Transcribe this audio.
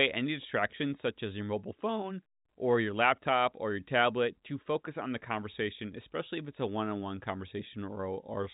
any distractions such as your mobile phone or your laptop or your tablet to focus on the conversation, especially if it's a one on one conversation or a, or a